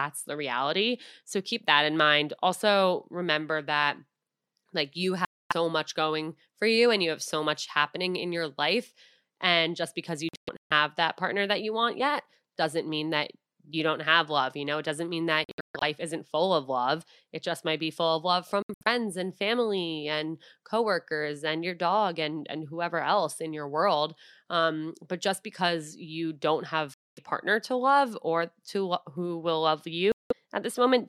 that's the reality so keep that in mind also remember that like you have so much going for you and you have so much happening in your life and just because you don't have that partner that you want yet doesn't mean that you don't have love you know it doesn't mean that your life isn't full of love it just might be full of love from friends and family and coworkers and your dog and and whoever else in your world um, but just because you don't have partner to love or to lo- who will love you at this moment